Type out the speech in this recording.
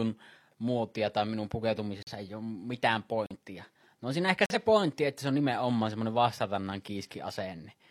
niin muotia tai minun pukeutumisessa ei ole mitään pointtia. No siinä ehkä se pointti, että se on nimenomaan semmoinen vastatannan kiiski asenne.